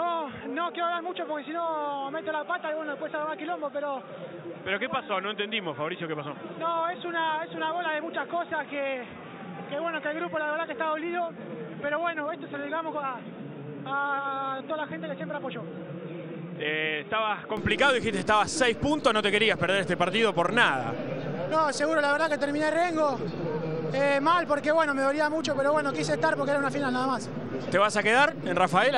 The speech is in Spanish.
No, no quiero hablar mucho porque si no meto la pata y bueno, después armar quilombo, pero... ¿Pero qué pasó? No entendimos, Fabricio, ¿qué pasó? No, es una, es una bola de muchas cosas que que bueno, que el grupo la verdad que está dolido, pero bueno, esto se lo digamos a, toda la gente que siempre apoyó. estabas complicado, dijiste estabas seis puntos, no te querías perder este partido por nada. No, seguro, la verdad que terminé rengo, eh, mal porque bueno, me dolía mucho, pero bueno, quise estar porque era una final nada más. ¿Te vas a quedar en Rafaela